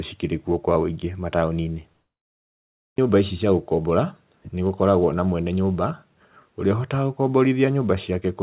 cikĩrĩkwo kwa wũingĩ mataoni~inĩ. nyũmba ici cia gũkombora nĩ gũkoragwo na mwene nyũmba ũrĩa ũhotaga gũkomborithia nyũmba ciake kũri